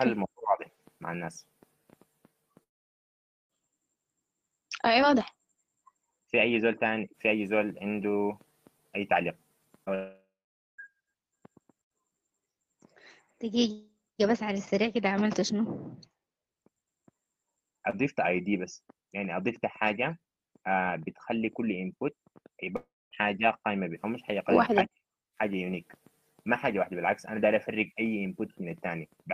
هل الموضوع واضح مع الناس اي واضح في اي زول ثاني في اي زول عنده اي تعليق او دقيقة بس على السريع كده عملت شنو؟ أضفت اي دي بس يعني أضفت حاجة آه بتخلي كل انبوت عبارة حاجة قائمة بها مش حاجة قائمة واحدة حاجة يونيك ما حاجه واحده بالعكس انا داير افرق اي انبوت من الثاني